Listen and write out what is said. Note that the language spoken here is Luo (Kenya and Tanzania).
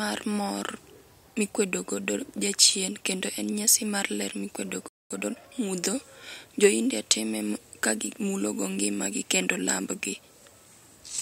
mar mor mikwedo godo jachien kendo en nyasi mar ler mikwedo godo mudho. Jo India time ka gimulo go ngimagi kod lambgi